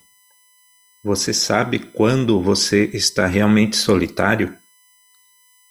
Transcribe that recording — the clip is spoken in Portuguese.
Você sabe quando você está realmente solitário?